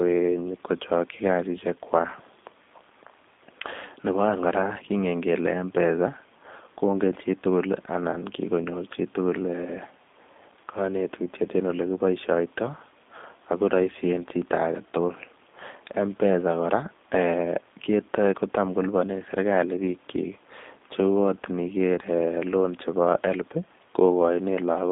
ih kochakchi kasisiekwak. Nebaaeng kingen kele mpesa kongen chitugul anan kikonyor chitugul kanetutiet en elekiboisiato ako raisi en chito agetugul mpesa kora kelibanen serkali bik chik cheu akot iniker higher education loans board kobaishien